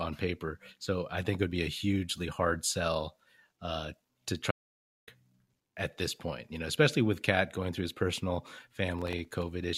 on paper. So I think it would be a hugely hard sell uh, to try at this point, you know, especially with Cat going through his personal family COVID